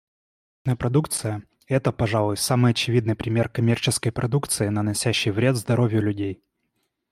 продукция — это, пожалуй, самый очевидный пример коммерческой продукции, наносящей вред здоровью людей.